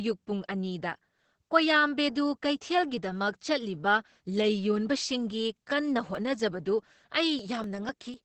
ꯑꯌꯨꯛ ꯄꯨꯡ ꯑꯅꯤꯗ ꯀꯣꯌꯥꯝꯕꯦꯗꯨ ꯀꯩꯊꯦꯜꯒꯤꯗꯃꯛ ꯆꯠꯂꯤꯕ ꯂꯩ ꯌꯣꯟꯕꯁꯤꯡꯒꯤ ꯀꯟꯅ ꯍꯣꯠꯅꯖꯕꯗꯨ ꯑꯩ ꯌꯥꯝꯅ ꯉꯛꯈꯤ꯫